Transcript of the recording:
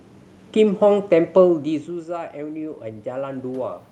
Kim Hong Temple De Souza Avenue and Jalan Dua